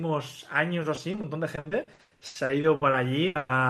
últimos años o así, un montón de gente se ha ido para allí a